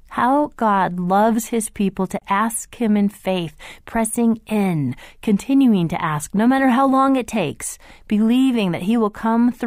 how God loves his people to ask him in faith, pressing in, continuing to ask, no matter how long it takes, believing that he will come